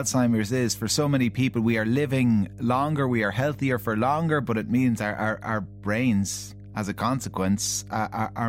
Alzheimer's is for so many people, we are living longer, we are healthier for longer, but it means our our, our brains, as a consequence, uh, are, are